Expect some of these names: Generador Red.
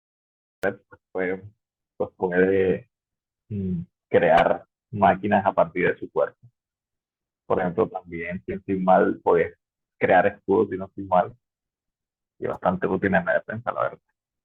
Y Red pues, pues, pues puede Mm, crear mm, máquinas a partir de su cuerpo. Por ejemplo, también, si no estoy mal, podías crear escudos, si no estoy mal, y bastante útil en la defensa, la verdad.